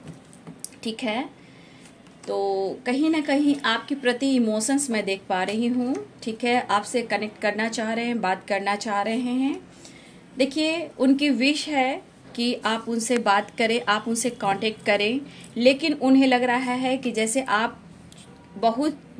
ठीक है तो कहीं ना कहीं आपके प्रति इमोशंस मैं देख पा रही हूँ ठीक है आपसे कनेक्ट करना चाह रहे हैं बात करना चाह रहे हैं देखिए उनकी विश है कि आप उनसे बात करें आप उनसे कांटेक्ट करें लेकिन उन्हें लग रहा है कि जैसे आप बहुत